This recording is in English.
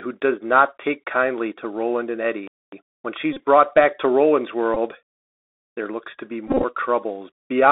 who does not take kindly to Roland and Eddie. When she's brought back to Roland's world, there looks to be more troubles beyond